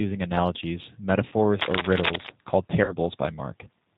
using analogies, metaphors or riddles, called parables by Mark.